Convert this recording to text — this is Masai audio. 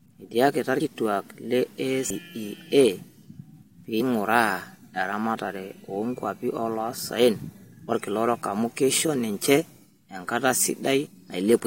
Etiaka ilkituaak le ACEA peeinguraa eramatare oo nkwapi oloosaen olkila orok amu keisho niche ekata sidai nailepunye.